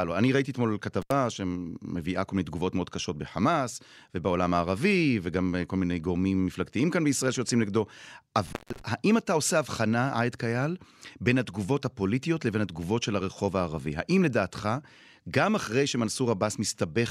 לו? אני ראיתי אתמול כתבה שמביאה כל מיני תגובות מאוד קשות בחמאס ובעולם הערבי וגם אה, כל מיני גורמים מפלגתיים כאן בישראל שיוצאים נגדו, אבל האם אתה עושה הבחנה, עייד קייל, בין התגובות הפוליטיות לבין התגובות של הרחוב הערבי? האם לדעתך, גם אחרי שמנסור עבאס מסתבך